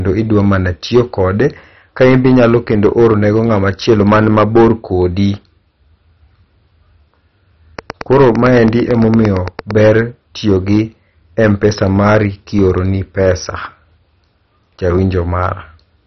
idwa mana tiyo kode. Ka in bende inya mana orone ngama chielo man mabor kodi. Koro maendi ema omiyo ber tiyogi Mpesa mari kioroni pesa jawinjo mara